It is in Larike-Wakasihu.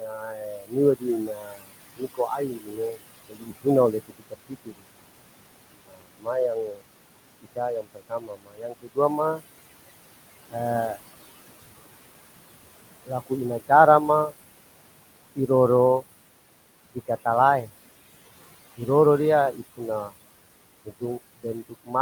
niwedu ina niko airi me, jaji ipuna oleh dikati tituri, ha ma yang isa yang pertama ma yang kedua ma, laku ina cara ma iroro dikata lae, iroro riya ipuna bentuk bentuk